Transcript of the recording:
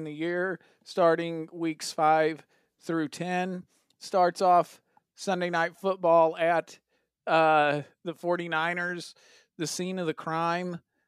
the year, starting weeks five through 10. Starts off Sunday night football at uh, the 49ers, the scene of the crime